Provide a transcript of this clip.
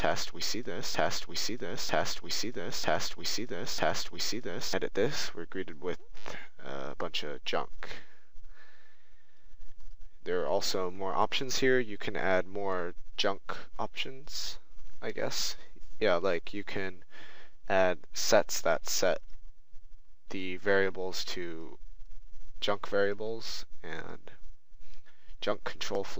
edit this, we're greeted with uh, a bunch of junk. There are also more options here. You can add more junk options, I guess. Yeah, like you can add sets that set the variables to junk variables and junk control